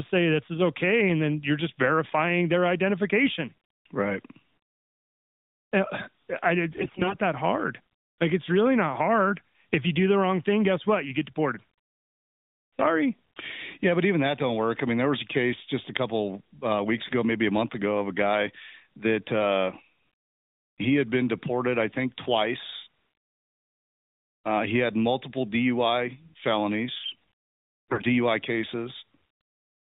just say this is okay and then you're just verifying their identification. Right. Uh, it's not that hard. Like it's really not hard. If you do the wrong thing, guess what? You get deported. Sorry. Yeah, but even that don't work. I mean, there was a case just a couple uh, weeks ago, maybe a month ago, of a guy that uh, he had been deported, I think, twice. Uh, he had multiple DUI felonies or DUI cases.